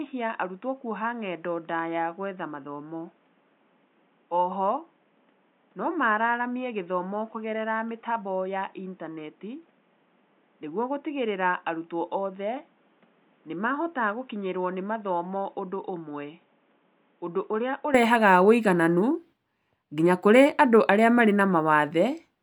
kũnyihia arutwo kuoha ng'endo ndaya gwetha mathomo. Oho, nomararamie gĩthomo kũgerera mĩtambo ya intaneti, nĩgwo gũtigĩrĩra arutwo othe nĩmahota gũkinyĩrwo nĩ mathomo ũndũ ũmwe, ũndũ ũrĩa ũrehaga wũigananu nginya kũrĩ andũ arĩa marĩ na mawathe